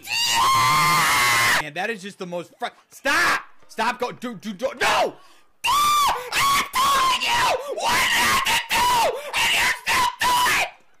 Man, that is just the most. Stop! Stop! Go! Do do do! No! I'm telling you! What?